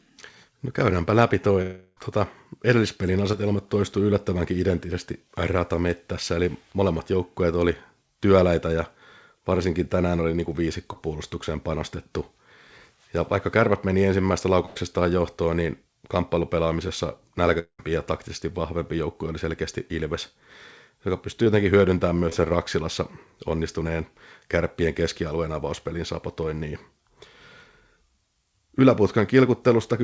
No käydäänpä läpi toi, tota, edellispelin asetelmat toistui yllättävänkin identisesti ratamettässä, eli molemmat joukkueet oli työläitä ja varsinkin tänään oli niin kuin viisikkopuolustukseen panostettu. Ja vaikka kärvät meni ensimmäistä laukauksestaan johtoon, niin kamppailupelaamisessa nälkäisempi ja taktisesti vahvempi joukkue oli selkeästi Ilves, joka pystyy jotenkin hyödyntämään myös sen Raksilassa onnistuneen kärppien keskialueen avauspelin sapotoin niin. Yläputkan kilkuttelusta